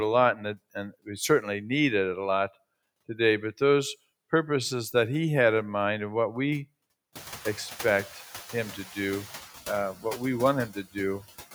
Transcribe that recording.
a lot, and, it, and we certainly need it a lot today. But those purposes that He had in mind and what we expect Him to do, uh, what we want Him to do,